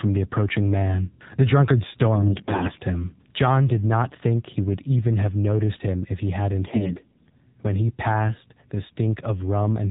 from the approaching man. The drunkard stormed past him. John did not think he would even have noticed him if he hadn't hid. When he passed, the stink of rum and